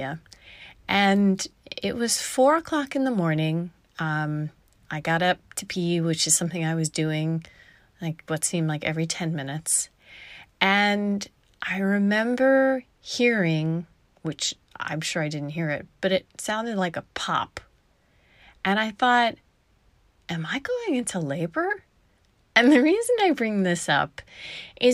And it was four o'clock in the morning. Um, I got up to pee, which is something I was doing like what seemed like every 10 minutes. And I remember hearing, which I'm sure I didn't hear it, but it sounded like a pop. And I thought, am I going into labor? And the reason I bring this up is